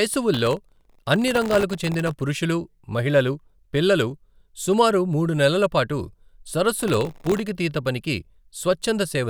వేసవుల్లో, అన్ని రంగాలకు చెందిన పురుషులు, మహిళలు, పిల్లలు సుమారు మూడు నెలల పాటు సరస్సులో పూడికతీత పనికి స్వచ్ఛంద సేవను